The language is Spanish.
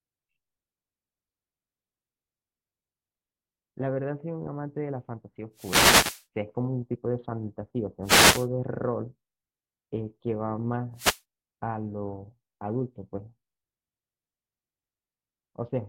La verdad soy un amante de la fantasía oscura. O sea, es como un tipo de fantasía, o sea, un tipo de rol eh, que va más a los adultos, pues. O sea,